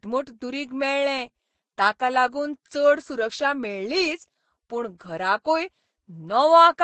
घटमूट दुरीग मेळ्ळें, ताका लागून चड सुरक्षा मेळ्ळीच, पूण घराकूय नवो आकार